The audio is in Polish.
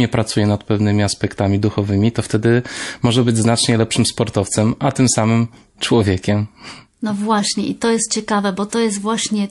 pracuje nad pewnymi aspektami duchowymi, to wtedy może być znacznie lepszym sportowcem, a tym samym człowiekiem. No właśnie, i to jest ciekawe, bo to jest właśnie